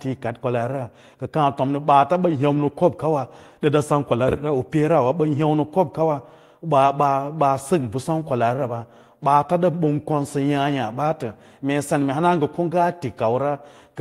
ti yi kaɗ kwalaarira, amma ka kaã tom ma ɓaata ɓən hûu ma kobkawa a ɗəɗa sem kwalaarirawa, peera ɓən he’u ma kobkawa ɓa a sək bə sem kwalaarira ɓa, ɓaata ɗəm ɓən konsə yaãyâ baaatə mee sen mee hana ngə ko ngaa ti kaura,